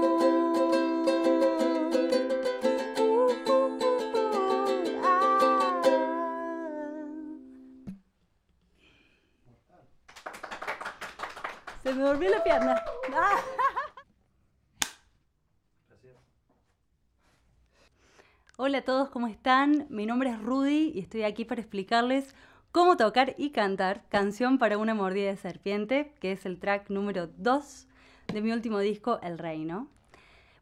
Se me olvidó la pierna. Ah. Hola a todos, ¿cómo están? Mi nombre es Rudy y estoy aquí para explicarles cómo tocar y cantar Canción para una mordida de serpiente, que es el track número 2 de mi último disco, El Reino.